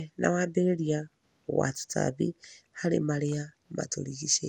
na wambĩrĩria wa tũtambi harĩ marĩa matũrigicĩirie.